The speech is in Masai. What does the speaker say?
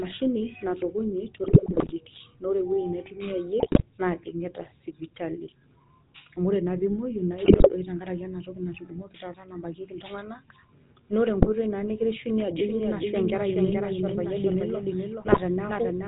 mashini natukunyi toorkimojik naa ore ewuei naitumiayie naa ajingita sipitali . Amu ore naa pimwoyu naa ilo doi tenkaraki enatoki oshi taata nabakieki iltunganak . Naa ore nkoitoi nikirishuni ajo enkerai ino ashu iyie ina , korpayian lino ilo naa teniaaku